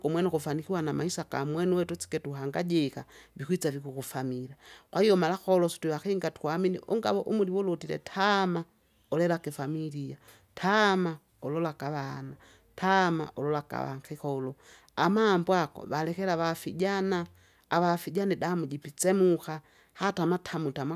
umwene ukufanukiwa namaisa gamwene uwe tusike tuhangajika, vikwisa vikukufamila, kwahiyo malakolosu twevakinga tukwamini ungawa umudi wulutire taama, olelake ifamilia, taama ululake avana, taama ululake avankikolo, amambo ago valekela avafijana, avafijana idamu jipisemuka, hata amatamu tamaka